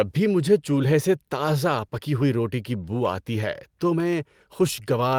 بھی مجھے چولہے سے تازہ پکی ہوئی روٹی کی بو آتی ہے تو میں خوشگوار